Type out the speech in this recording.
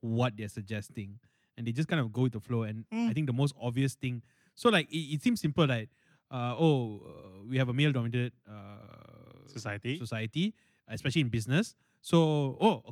what they're suggesting, and they just kind of go with the flow. And mm. I think the most obvious thing, so like it, it seems simple, like uh, oh, uh, we have a male-dominated uh, society, society, especially in business. So oh,